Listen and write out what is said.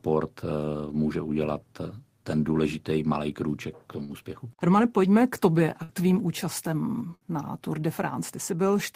support eh, může udělat ten důležitý malý krůček k tomu úspěchu. Romane, pojďme k tobě a k tvým účastem na Tour de France. Ty jsi byl